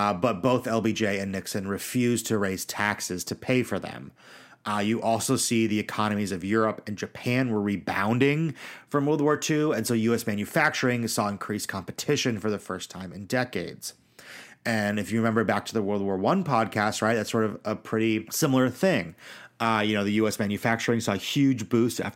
but both LBJ and Nixon refused to raise taxes to pay for them. Uh, you also see the economies of Europe and Japan were rebounding from World War II, and so U.S. manufacturing saw increased competition for the first time in decades. And if you remember back to the World War One podcast, right, that's sort of a pretty similar thing. Uh, you know, the U.S. manufacturing saw a huge boost after